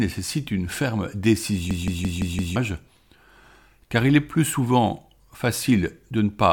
nécessite une ferme décision courage, car il est plus souvent facile de ne pas